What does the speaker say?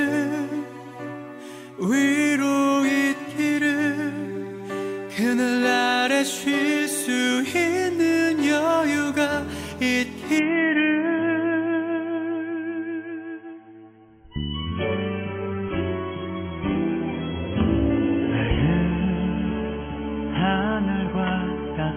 위로 있기를 그늘 아래 쉴수있